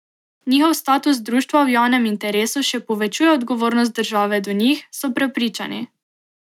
Njihov status društva v javnem interesu še povečuje odgovornost države do njih, so prepričani.